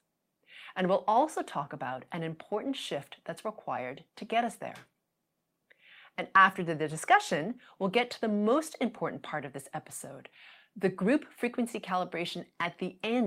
And we'll also talk about an important shift that's required to get us there. And after the discussion, we'll get to the most important part of this episode the group frequency calibration at the